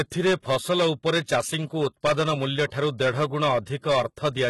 ଏଥିରେ ଫସଲ ଉପରେ ଚାଷୀଙ୍କୁ ଉତ୍ପାଦନ ମୂଲ୍ୟଠାରୁ ଦେଢ଼ଗୁଣ ଅଧିକ ଅର୍ଥ